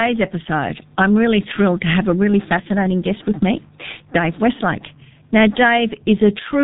episode, I'm really thrilled to have a really fascinating guest with me, Dave Westlake. Now, Dave is a true